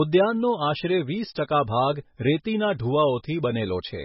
ઉદ્યાનનો આશરે વીસ ટકા ભાગ રેતીના ઢૂવાઓથી બનેલો છે.